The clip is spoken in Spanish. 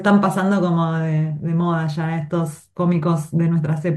están pasando como de, de moda ya estos cómicos de nuestras